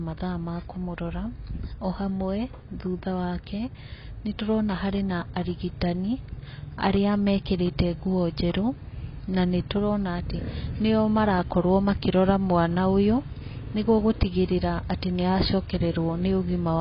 mathaa ma kũmũrora. O hamwe, thutha wake, nĩ tũrona harĩ na arigitani, arĩa mekĩrĩte nguo njerũ, na nĩ tũrona atĩ nĩo marakorwo makĩrora mwana ũyũ, nĩguo gũtigĩrĩra atĩ nĩ acokererwo nĩ ũgima